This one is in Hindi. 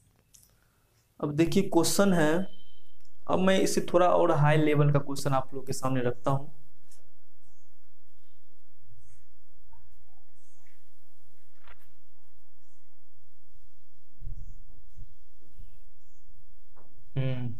अब देखिए क्वेश्चन है अब मैं इसे थोड़ा और हाई लेवल का क्वेश्चन आप लोगों के सामने रखता हूं